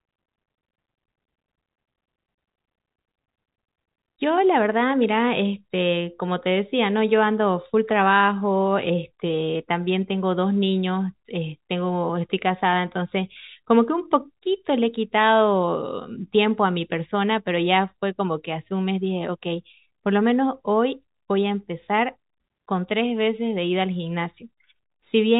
Yo, la verdad, mira, este, como te decía, ¿no? Yo ando full trabajo, este, también tengo dos niños, eh, tengo, estoy casada, entonces como que un poquito le he quitado tiempo a mi persona, pero ya fue como que hace un mes dije, ok, por lo menos hoy voy a empezar con tres veces de ida al gimnasio. Si bien